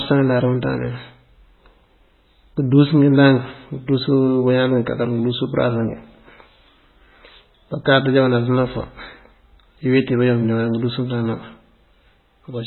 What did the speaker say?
káfayasar búunţande. Ngëëndúus ngindank, ngëëndúus ngí bañaan dunkeenk akákar ngëëndúus përasa ngí. Bakáaţ ajá bánaţaná bëfa iweeti yimbáajoon búunjeej kañaw udúus mëënţandun.